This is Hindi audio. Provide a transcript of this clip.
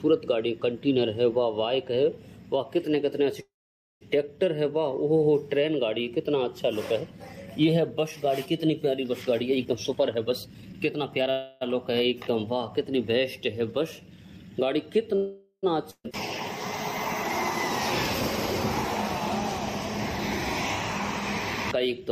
खूबसूरत गाड़ी कंटेनर है वाह बाइक है वाह कितने कितने अच्छे ट्रैक्टर है वाह ओह हो ट्रेन गाड़ी कितना अच्छा लुक है ये है बस गाड़ी कितनी प्यारी बस गाड़ी है एकदम सुपर है बस कितना प्यारा लुक है एकदम वाह कितनी बेस्ट है बस गाड़ी कितना अच्छा लुक है इनका का एकदम